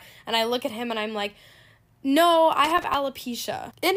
And I look at him, and I'm like, no, I have alopecia. And